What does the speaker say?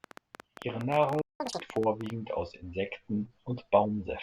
Ihre Nahrung besteht vorwiegend aus Insekten und Baumsäften.